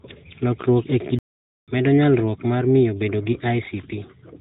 Lokruok e kido medo nyalruok mar miyo bedo gi ICP